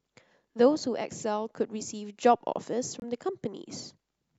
those who excel could receive job offers from the companies